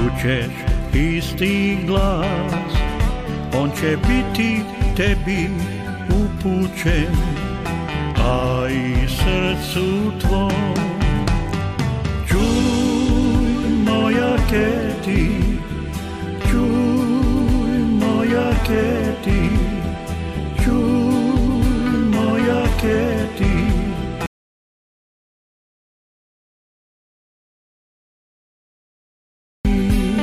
Čućeš isti glas On će biti tebi upućen A i srcu tvom Čuj moja keti Čuj moja keti